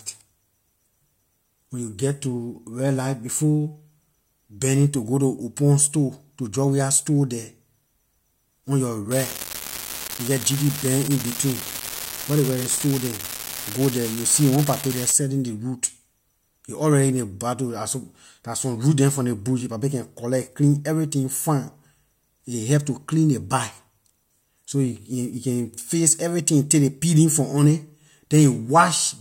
when you get to redlight before bending to go to oppong store to george weah store there on yor right they geh gt bank in between where ley geh those stores dem go there you will see one papay there selling ley root aay already in ley bottle dah dah some root dem from ley bush ley papay can collect clean everything fine aay help to clean ley back so he can fix everything take ley peeling from on it then he wash